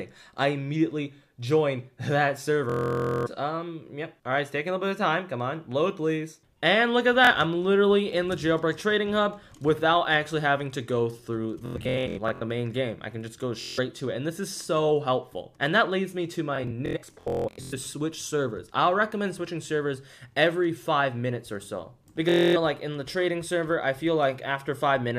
I immediately join that server. um, yep. All right, it's taking a little bit of time. Come on, load, please. And look at that, I'm literally in the Jailbreak Trading Hub without actually having to go through the game, like the main game. I can just go straight to it, and this is so helpful. And that leads me to my next point, is to switch servers. I'll recommend switching servers every five minutes or so because like in the trading server i feel like after five minutes